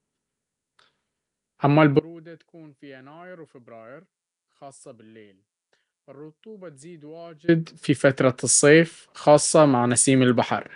أما البرودة، واجد في فترة الصيف، خاصة مع نسيم البحر،